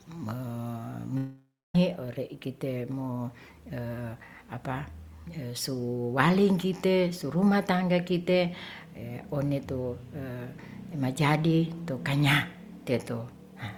ore' kitei mo su walingki kite suruma tangga kite one tu majadi tu kanya te to.